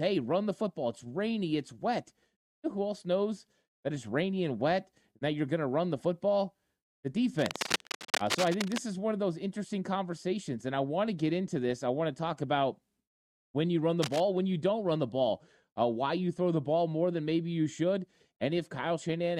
hey, run the football. It's rainy, it's wet. who else knows that it's rainy and wet and that you're going to run the football? The defense. Uh, so I think this is one of those interesting conversations, and I want to get into this. I want to talk about when you run the ball, when you don't run the ball, uh, why you throw the ball more than maybe you should, and if Kyle Shanahan